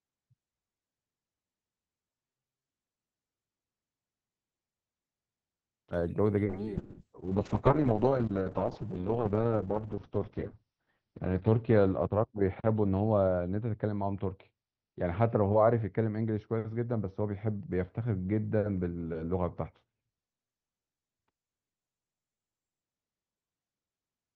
الجو ده جميل وبتفكرني موضوع التعصب اللغة ده برضو في تركيا يعني تركيا الاتراك بيحبوا ان هو ان انت تتكلم معاهم تركي يعني حتى لو هو عارف يتكلم انجليش كويس جدا بس هو بيحب بيفتخر جدا باللغة بتاعته